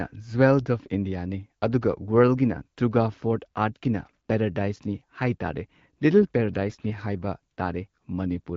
jewel of ꯏꯟꯗꯤꯌꯥꯅꯤ ꯑꯗꯨꯒ ꯋꯥꯔꯜꯒꯤꯅ ꯇꯨꯒ ꯐꯣꯔ ꯑꯥꯔꯠꯀꯤꯅ ꯄꯦꯔꯦꯗꯥꯏꯁꯅꯤ ꯍꯥꯏ ꯇꯥꯔꯦ ꯂꯤꯇꯜ ꯄꯦꯔꯦꯗꯥꯏꯁꯅꯤ ꯍꯥꯏꯕ ꯇꯥꯔꯦ ꯃꯅꯤꯄꯨꯔ